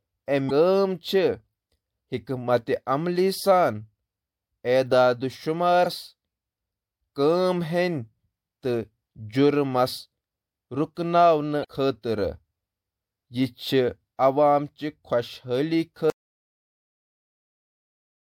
اخلٲقی خدشات